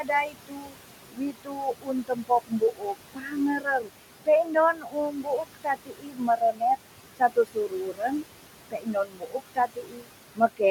dai tu witu un tempok bu uk. pangerer pei endon um buuk ta ti'i marenet satu sururen pei endon bu uk ta ti'i me